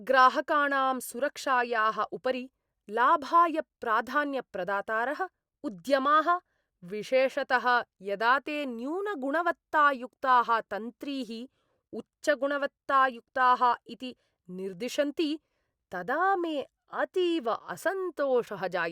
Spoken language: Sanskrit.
स्वग्राहकाणां सुरक्षायाः उपरि लाभाय प्राधान्यप्रदातारः उद्यमाः, विशेषतः यदा ते न्यूनगुणवत्तायुक्ताः तन्त्रीः उच्चगुणवत्तायुक्ताः इति निर्दिशन्ति, तदा मे अतीव असन्तोषः